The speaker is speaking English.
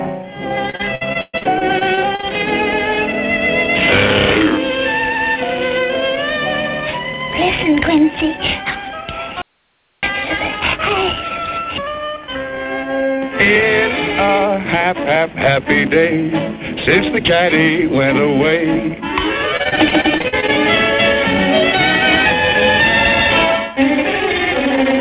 Listen, Quincy. It's a half, half, happy day since the caddy went away.